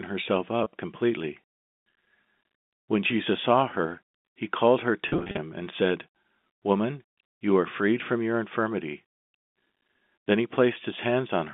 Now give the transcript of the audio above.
herself up completely. When Jesus saw her, he called her to him and said, Woman, you are freed from your infirmity. Then he placed his hands on